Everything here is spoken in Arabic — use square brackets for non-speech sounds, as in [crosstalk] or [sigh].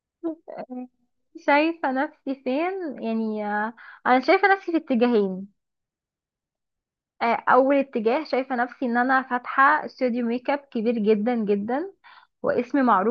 [laughs] آه، شايفة نفسي فين يعني آه، انا شايفة نفسي في اتجاهين آه، اول اتجاه شايفة نفسي ان انا فاتحة استوديو ميك اب كبير جدا جدا واسمي معروف